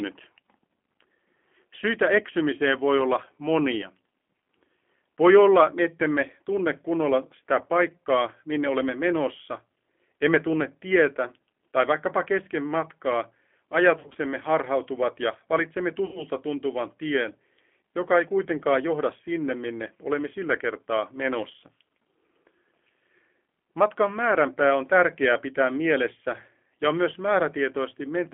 Syitä eksymiseen voi olla monia. Voi olla, ettemme tunne kunnolla sitä paikkaa, minne olemme menossa, emme tunne tietä, tai vaikkapa kesken matkaa ajatuksemme harhautuvat ja valitsemme tutulta tuntuvan tien, joka ei kuitenkaan johda sinne, minne olemme sillä kertaa menossa. Matkan määränpää on tärkeää pitää mielessä, ja on myös määrätietoisesti mentävä